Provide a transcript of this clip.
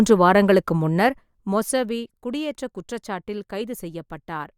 மூன்று வாரங்களுக்கு முன்னர் மொஸ்ஸவீ குடியேற்றக் குற்றச்சாட்டில் கைது செய்யப்பட்டார்.